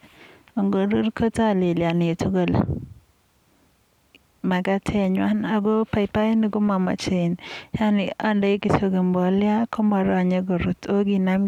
ngorur kotalelienitu kole makatenywai. Ako paipainik komamachei andei kityo mbolea komaranyei korut ako